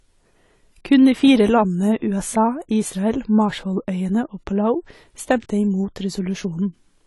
Kun de fire landene USA, Israel, Marshalløyene og Palau stemte imot resolusjonen.